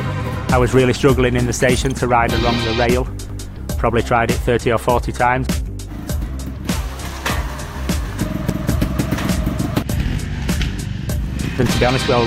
I was really struggling in the station to ride along the rail, probably tried it 30 or 40 times. And to be honest, we